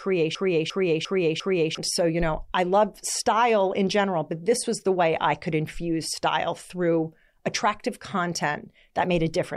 So, you know, I love style in general, but this was the way I could infuse style through attractive content that made a difference